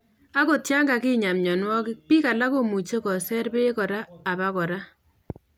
Angot yon ka kinyaa myonitok, biik alak komuche koser beek kora aba kora